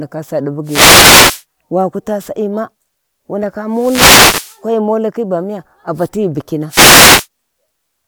ndaka sa di buggiwi, waku ta sa'i ma wu ndaka wu ndaka molusu tahi ndakhi ba miya a bati ghi bikina